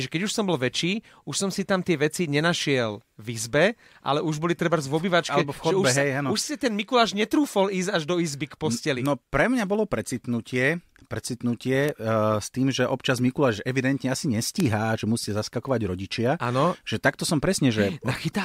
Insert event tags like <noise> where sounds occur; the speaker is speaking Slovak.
že keď už som bol väčší, už som si tam tie veci nenašiel v izbe, ale už boli treba v obývačke. Alebo v chodbe, už, hej, sa, už si ten Mikuláš netrúfol ísť až do izby k posteli. No, no pre mňa bolo precitnutie, precitnutie uh, s tým, že občas Mikuláš evidentne asi nestíha, že musí zaskakovať rodičia. Áno. Že takto som presne, že... <gasps> Nachytal.